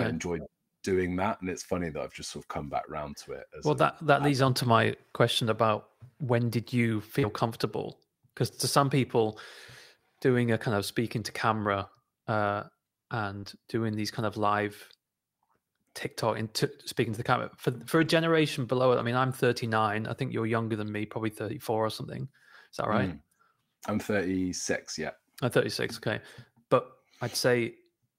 quite enjoyed doing that and it's funny that i've just sort of come back round to it well that that leads on to my question about when did you feel comfortable because to some people doing a kind of speaking to camera uh, and doing these kind of live TikTok and speaking to the camera for for a generation below it. I mean, I'm 39. I think you're younger than me, probably 34 or something. Is that right? Mm. I'm 36. Yeah. I'm 36. Okay, but I'd say